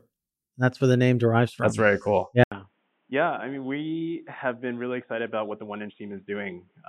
That's where the name derives from. That's very cool. Yeah. Yeah. I mean, we have been really excited about what the One Inch team is doing.